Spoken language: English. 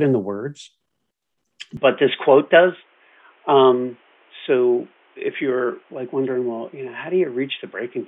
in the words but this quote does. Um, so if you're like wondering, well, you know, how do you reach the breaking